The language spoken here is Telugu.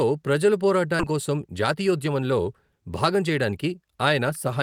ప్రజల పోరాటాన్ని కోసం జాతీయోద్యమంలో భాగం చేయడానికి ఆయన సహాయం